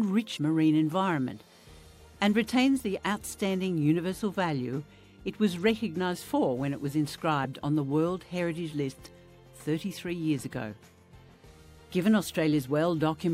rich marine environment and retains the outstanding universal value it was recognised for when it was inscribed on the World Heritage List 33 years ago. Given Australia's well documented